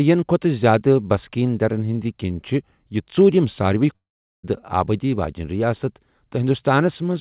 million کھۄتہٕ زیادٕ بسکیٖن دَرن ہِنٛدِ کِنہِ چھےٚ یہِ ژوُرِم سارِوٕیہ زیادٕ آبٲدی واجیٚنہِ رِیاست تہٕ ہِنٛدُستانس منٛز